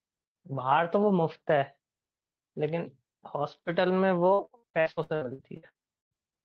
बाहर तो वो मुफ्त है लेकिन हॉस्पिटल में वो पैसों से मिलती है